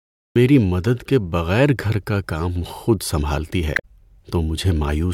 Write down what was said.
میری مدد کے بغیر گھر کا کام خود سنبھالتی ہے تو مجھے مایوسی